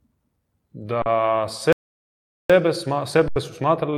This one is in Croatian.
da sebe, sebe su smatrali